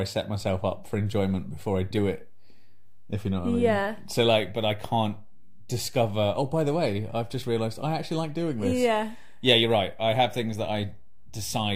I set myself up for enjoyment before I do it, if you know what I mean. Yeah. So like, but I can't discover. Oh, by the way, I've just realised I actually like doing this. Yeah. Yeah, you're right. I have things that I decide